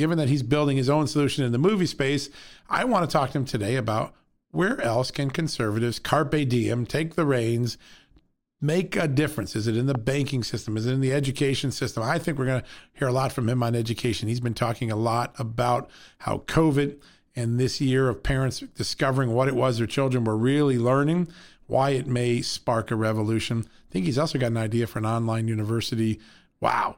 given that he's building his own solution in the movie space, I want to talk to him today about where else can conservatives carpe diem take the reins make a difference? Is it in the banking system? Is it in the education system? I think we're going to hear a lot from him on education. He's been talking a lot about how COVID and this year of parents discovering what it was their children were really learning, why it may spark a revolution. I think he's also got an idea for an online university Wow,